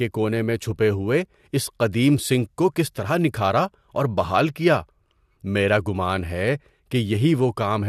کے کونے میں چھپے ہوئے اس قدیم سنک کو کس طرح نکھارا اور بحال کیا۔ میرا گمان ہے کہ یہی وہ کام